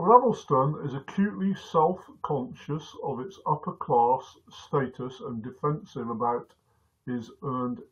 Ravelston is acutely self-conscious of his upper-class status and defensive about his unearned